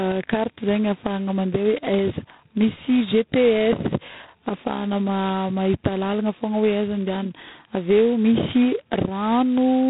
carte zegny afahagnao mande hoe aiza, misy GPS afahagna mahita lalagna fogna hoe aiza andiagnana, avieo misy ragno